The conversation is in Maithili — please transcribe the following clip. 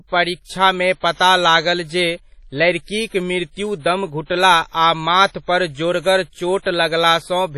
परीक्षामे पता लागल जे लड़िकिक मृत्यु दम घुटला आ माथ पर जोरगर चोट लगलासँ